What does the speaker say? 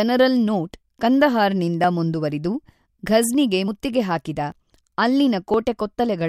general Nott Kandahar ನಿಂದ ಮುಂದುವರಿದು ಘಝ್ನಿಗೆ ಮುತ್ತಿಗೆ ಹಾಕಿದ ಅಲ್ಲಿನ ಕೋಟೆ ಕೊತ್ತಲೆಗಳನ್ನು